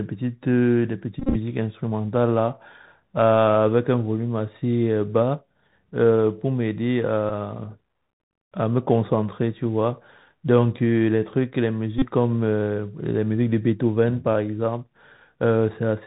petites, euh, des petites musiques instrumentales là. euh, avec un volume assez euh, bas euh, pour m'aider à, à me concentrer, tu vois. Donc, euh, les trucs, les musiques comme euh, les musiques de Beethoven, par exemple, euh, c'est assez